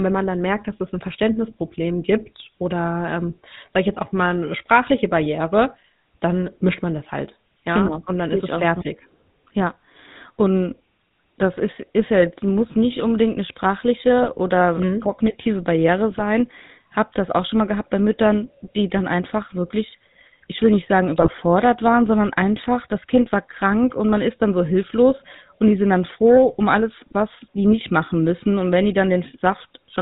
wenn man dann merkt, dass es ein Verständnisproblem gibt oder, ähm, sage ich jetzt auch mal, eine sprachliche Barriere, dann mischt man das halt. Ja, genau. und dann ist es fertig. So. Ja. Und das ist, ist ja, muss nicht unbedingt eine sprachliche oder mhm. kognitive Barriere sein. Hab das auch schon mal gehabt bei Müttern, die dann einfach wirklich, ich will nicht sagen überfordert waren, sondern einfach, das Kind war krank und man ist dann so hilflos und die sind dann froh um alles, was die nicht machen müssen. Und wenn die dann den Saft schon